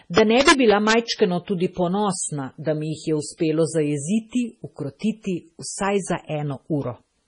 da ne bi bila majčkeno tudi ponosna, da mi jih je uspelo zajeziti, ukrotiti, vsaj za eno uro.